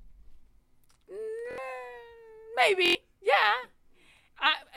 Mm, maybe, yeah. Uh,